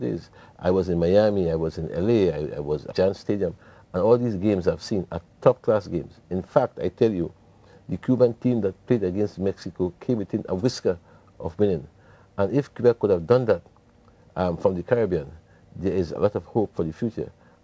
days. I was in Miami, I was in LA, I, I was, Giant Stadium, and all these games I've seen are top-class games. In fact, I tell you, the Cuban team that played against Mexico came within a whisker of winning. And if Cuba could have done that um, from the Caribbean, there is a lot of hope for the future.